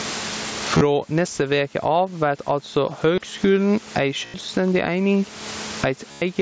Frå neste veke av vert altså høgskulen ei sjølvstendig eining, eit eige